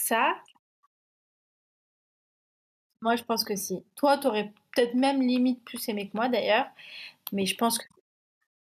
ça, moi je pense que si. Toi, t'aurais peut-être même limite plus aimé que moi d'ailleurs, mais je pense que